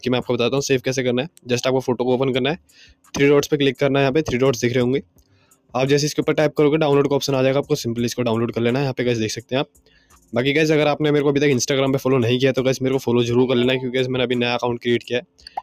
मैं आपको बताता हूँ सेव कैसे करना है जस्ट आपको फोटो को ओपन करना है थ्री डॉट्स पर क्लिक करना है यहाँ पे थ्री डॉट्स दिख रहे होंगे आप जैसे इसके ऊपर टाइप करोगे डाउनलोड का ऑप्शन आ जाएगा आपको सिंपली इसको डाउनलोड कर लेना है यहाँ पे कैसे देख सकते हैं आप बाकी कैसे अगर आपने मेरे को अभी तक इंस्टाग्राम पे फॉलो नहीं किया तो कैसे मेरे को फॉलो जरूर कर लेना क्योंकि मैंने अभी नया अकाउंट क्रिएट किया है